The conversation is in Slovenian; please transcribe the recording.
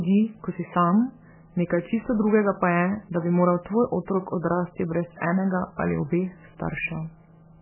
zgodi, ko si sam, nekaj čisto drugega pa je, da bi moral tvoj otrok odrasti brez enega ali obeh staršev.